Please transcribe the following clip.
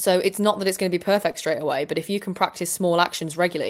So it's not that it's going to be perfect straight away, but if you can practice small actions regularly,